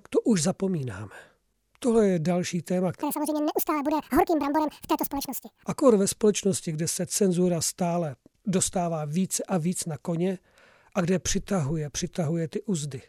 to už zapomínáme. Tohle je další téma, které samozřejmě neustále bude horkým bramborem v této společnosti. Akor ve společnosti, kde se cenzura stále dostává více a víc na koně a kde přitahuje, přitahuje ty uzdy.